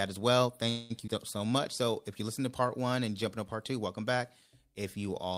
that as well. Thank you th- so much. So if you listen to part one and jump into part two, welcome back. If you